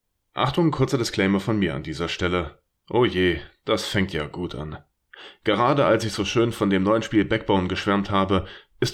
Achtung, kurzer Disclaimer von mir an dieser Stelle. Oh je, das fängt ja gut an. Gerade als ich so schön von dem neuen Spiel Backbone geschwärmt habe, ist